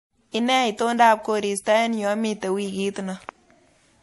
Inee itondab koristo eng yu amite wiikit ni